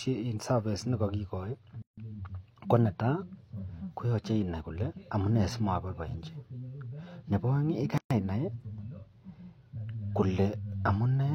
baishet (service)nekakigoi konetai koyache inainkole amunee simabaibaienji ,Nebo aeng ko yikainai Kole amunee